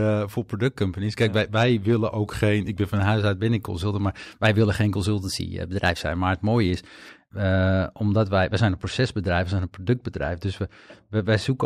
uh, voor productcompanies. Kijk, wij, wij willen ook geen, ik ben van huis uit ben consultant, maar wij willen geen consultancybedrijf zijn. Maar het mooie is, uh, omdat wij, wij zijn een procesbedrijf, we zijn een productbedrijf. Dus we, wij zoeken